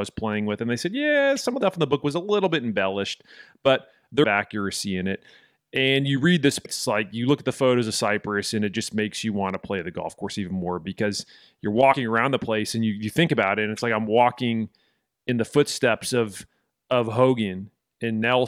was playing with, and they said, Yeah, some of stuff in the book was a little bit embellished, but there of accuracy in it. And you read this it's like you look at the photos of Cypress, and it just makes you want to play the golf course even more because you're walking around the place and you, you think about it, and it's like I'm walking in the footsteps of of Hogan and